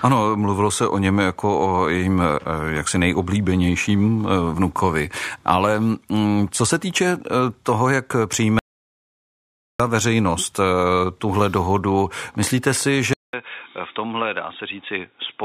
Ano, mluvilo se o něm jako o jejím eh, jaksi nejoblíbenějším eh, vnukovi. Ale mm, co se týče eh, toho, jak přijme veřejnost tuhle dohodu, myslíte si, že v tomhle, dá se říci, sporu,